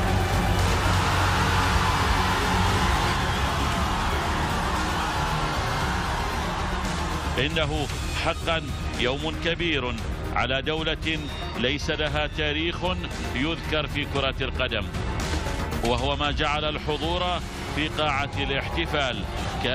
إنه حقا يوم كبير على دولة ليس لها تاريخ يذكر في كرة القدم وهو ما جعل الحضور في قاعة الاحتفال